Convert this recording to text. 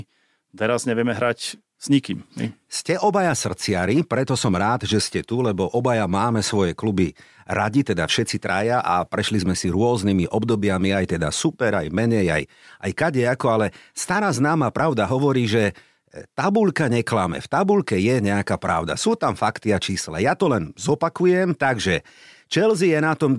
Teraz nevieme hrať s nikým. Ne? Ste obaja srdciari, preto som rád, že ste tu, lebo obaja máme svoje kluby radi, teda všetci traja a prešli sme si rôznymi obdobiami, aj teda super, aj menej, aj, aj ako, ale stará známa pravda hovorí, že tabulka neklame. V tabulke je nejaká pravda. Sú tam fakty a čísla. Ja to len zopakujem, takže Chelsea je na tom